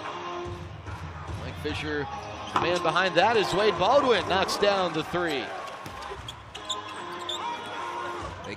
Fisher. The man behind that is Wade Baldwin. Knocks down the three. They